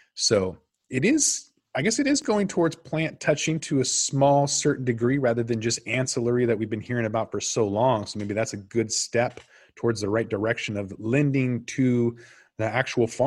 So it is, I guess, it is going towards plant touching to a small certain degree rather than just ancillary that we've been hearing about for so long. So maybe that's a good step towards the right direction of lending to the actual